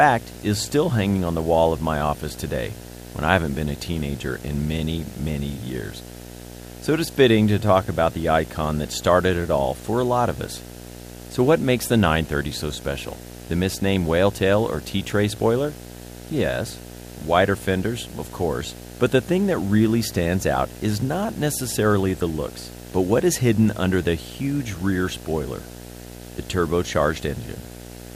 fact is still hanging on the wall of my office today, when I haven't been a teenager in many, many years. So it is fitting to talk about the icon that started it all for a lot of us. So, what makes the 930 so special? The misnamed whale tail or tea tray spoiler? Yes. Wider fenders, of course. But the thing that really stands out is not necessarily the looks. But what is hidden under the huge rear spoiler? The turbocharged engine.